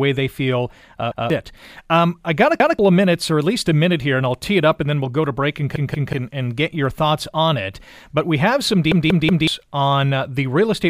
way they feel uh, fit. Um, I got a couple of minutes, or at least a minute here, and I'll tee it up and then we'll go to break and come back and, and get your thoughts on it. But we have some details on uh, the real estate